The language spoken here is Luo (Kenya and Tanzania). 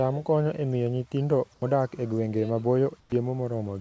cham konyo e miyo nyithindo modak e gwenge maboyo chiemo moromogi